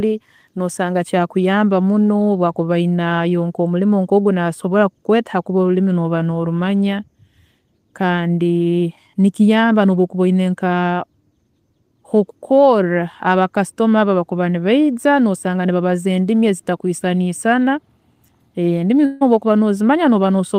nosanga kyakuyamba muno, obu akuba ayineyo nkomurimo nkogu, nasobola kukweta habwokuba orulimi noba norumanya, kandi nikiyamba nobu oyina nka ahu'okukoorra, ba kasitoma abo abakuba nibaija nosanga nibabaza endimi ezitakwiisana isana, endimi obu okuba nozimanya, noba nosobola